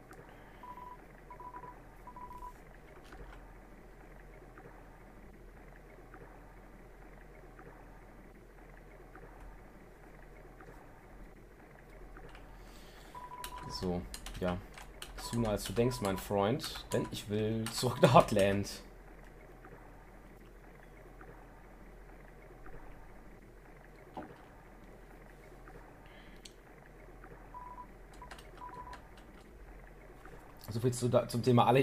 So, ja tun, als du denkst, mein Freund. Denn ich will zurück nach Hotland. So viel zu, zum Thema alle